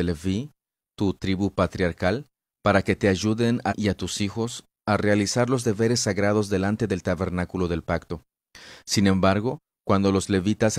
Leví, tu tribu patriarcal, para que te ayuden y a tus hijos a realizar los deberes sagrados delante del tabernáculo del pacto. Sin embargo, cuando los levitas